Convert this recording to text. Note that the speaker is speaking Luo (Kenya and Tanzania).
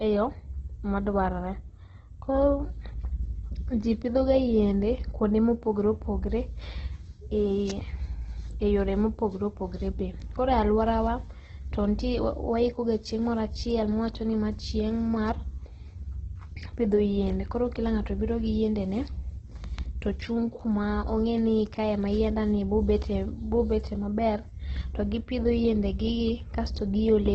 e yo madwarore. Koro ji pidhoga yiende kuonde mopogore opogore ei yore mopogore opogore be. Koro e alworawa to ntie, waikoga chieng' moro achiel, wawachoni ni ma chieng' mar pidho yiende, koro kila ng'ato biro gi yiendene to ochung' kama ong'eyo ni kae ema yiendani bobetie maber. To gipidho yiendegegi kasto giole